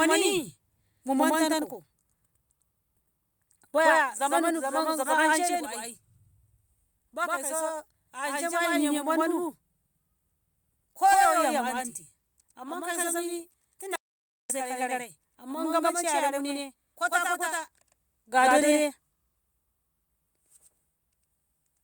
ammani mu baya zaman- zaman- zaman anshenibu ai baya kauso a anshemu miya mu manbu ko yoyiya mu anti amma kauso mi tinda kare- karai amma Ngamanci yarenmu ne kwata kwata gadodai.